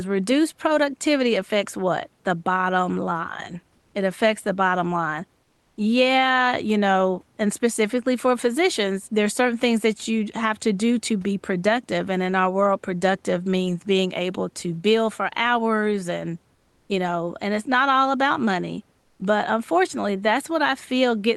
reduced productivity affects what? The bottom line. It affects the bottom line yeah, you know, and specifically for physicians, there are certain things that you have to do to be productive. And in our world, productive means being able to bill for hours and, you know, and it's not all about money. But unfortunately, that's what I feel gets